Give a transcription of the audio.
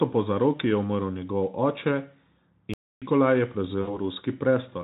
po zaroki je umrl njegov oče Nikolaj je prevzel ruski prestol.